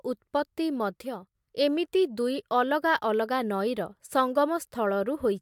ଉତ୍ପତ୍ତି ମଧ୍ୟ, ଏମିତି ଦୁଇ ଅଲଗା ଅଲଗା ନଈର ସଙ୍ଗମସ୍ଥଳରୁ